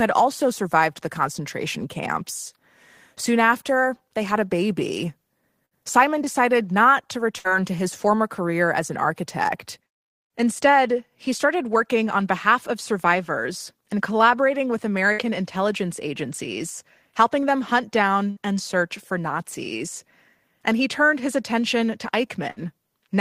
had also survived the concentration camps. Soon after, they had a baby. Simon decided not to return to his former career as an architect. Instead, he started working on behalf of survivors and collaborating with American intelligence agencies, helping them hunt down and search for Nazis. And he turned his attention to Eichmann,